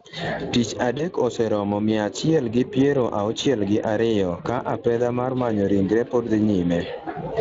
tich adek oseromo mia achiel gi piero auchiel gi ariyo ,ka apedha mar manyo ringre pod dhi nyime